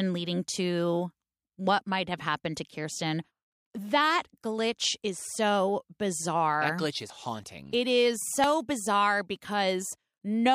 leading to what might have happened to Kirsten. That glitch is so bizarre. That glitch is haunting. It is so bizarre because